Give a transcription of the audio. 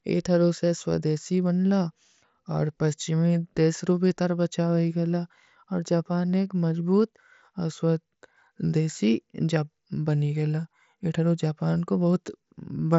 ଇଥର ଉସେ ସ୍ଵଧେଶୀ ବନ ଲା, ଔର ପସ୍ଚୀ ମେଂ ଦେଶରୋ ଭୀ ତର ବଚାଓ ଆଈ ଗେଲା, ଔର ଜାପାନ ଏକ ମଜବୂତ ସ୍ଵଧେଶୀ ବନୀ ଗେଲା, ଇଥର ଉସେ ଜାପାନ କୋ ବହୁତ